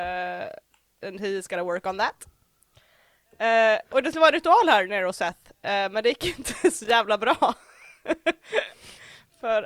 Uh, and he's gonna work on that. Uh, och det skulle vara en ritual här nere hos Seth, uh, men det gick inte så jävla bra. För